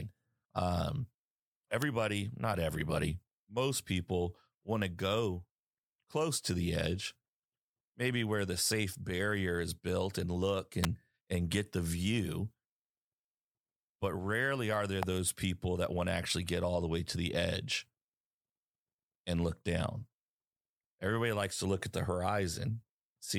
Um, everybody, not everybody, most people want to go close to the edge, maybe where the safe barrier is built, and look and and get the view. But rarely are there those people that want to actually get all the way to the edge and look down. Everybody likes to look at the horizon see